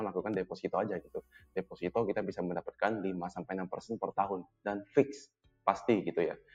melakukan deposito aja gitu. Deposito kita bisa mendapatkan 5-6% per tahun dan fix, pasti gitu ya.